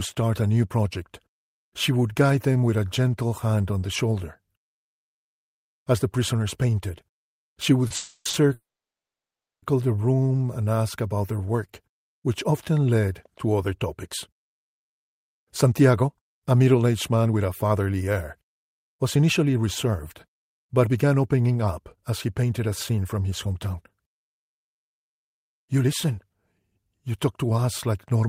start a new project, she would guide them with a gentle hand on the shoulder. As the prisoners painted, she would circle the room and ask about their work, which often led to other topics. Santiago, a middle aged man with a fatherly air, was initially reserved, but began opening up as he painted a scene from his hometown. You listen. You talk to us like normal